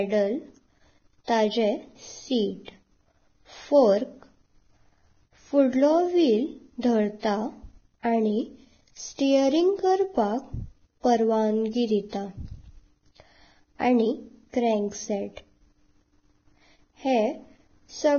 Saddle, ताजे seat. Fork, फुडलो wheel धारता आनी स्टीयरिंग करपाक परवांगी देता आनी क्रांकसेट हे